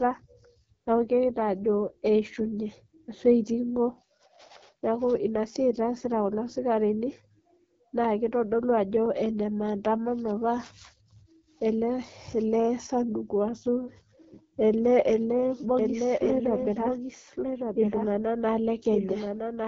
Niaku ina siai eesita kulo sikarini niaku eitodolu ele bokis oitobira naa iltunganak le Kenya.